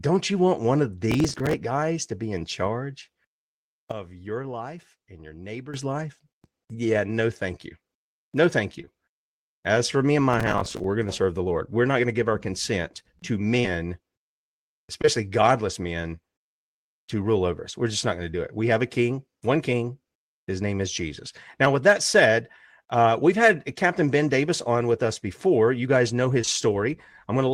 don't you want one of these great guys to be in charge of your life and your neighbor's life? Yeah, no, thank you. No, thank you. As for me and my house, we're going to serve the Lord. We're not going to give our consent to men, especially godless men, to rule over us. We're just not going to do it. We have a king, one king. His name is Jesus. Now, with that said, uh, we've had Captain Ben Davis on with us before. You guys know his story. I'm going to